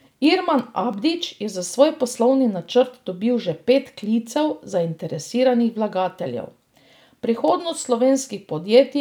Irman Abdić je za svoj poslovni načrt dobil že pet klicev zainteresiranih vlagateljev, prihodnost slovenskih podjetij